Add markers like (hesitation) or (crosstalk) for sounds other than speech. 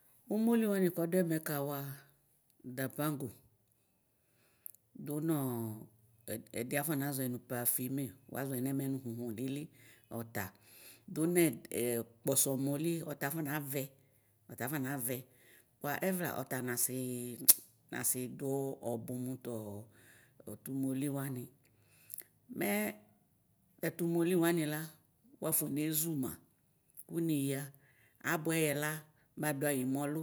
Ʋmoli wani bʋakʋ adʋ ɛmɛ wani kawʋa dapazo dʋnʋ ɛdiɛ afɔnazɔɛ nʋ pafuime wazɔɛ nɛmɛ nʋ xʋxʋdili ɔta dʋnʋ (hesitation) kpɔsɔ mʋli ɔta afɔnavɛ bʋɛ ɛvla ɔta nasʋdʋ ɔbʋ mʋtɔ ʋmoli wani mɛ tatʋ mʋli wani la wafɔ nezʋ ma kʋneya abʋɛyɛ la madʋ ayimɔlʋ